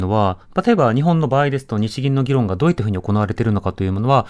のは、例えば日本の場合ですと日銀の議論がどういったふうに行われているのかというものは、